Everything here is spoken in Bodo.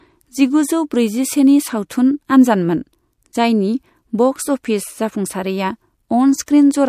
जिगुजौ ब्रैजिसेनि सावथुन आन्जानमोन, जायनि बक्स अफिस जाफुंसारैया अन स्क्रीन